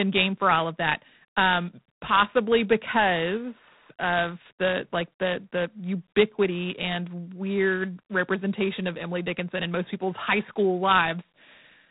been game for all of that. Um, possibly because of the like the the ubiquity and weird representation of Emily Dickinson in most people's high school lives.